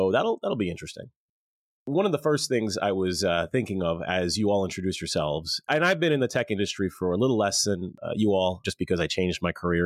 that'll that'll be interesting. One of the first things I was uh, thinking of as you all introduced yourselves, and I've been in the tech industry for a little less than uh, you all, just because I changed my career